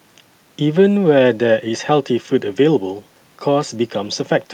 even where there is healthy food available cost becomes a factor